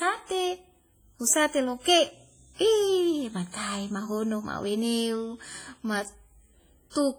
husate husate loke' iiii mata e mahono ma'weneu mat